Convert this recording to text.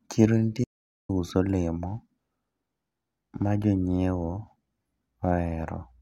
Chiro nitiere jous olemo ma jonyiewo ohero.